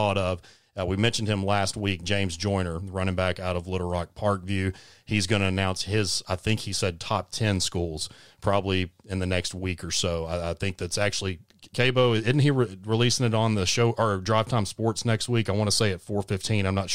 thought of. Uh, we mentioned him last week, James Joyner, running back out of Little Rock Parkview. He's going to announce his, I think he said top 10 schools probably in the next week or so. I, I think that's actually Cabo. Isn't he re- releasing it on the show or Drive Time Sports next week? I want to say at 415. I'm not